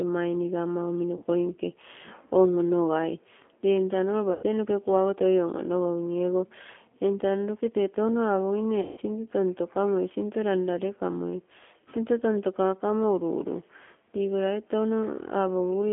ama mainiga unimokoinke, on-onogai, ue entano lopate noke kuago toi on-onogogim ego entano noke tae touno apogim ee sinto tontokamoi. sinto ranrarekamoi into tontokakamoi uru-uru. Ligo raito touno apogigu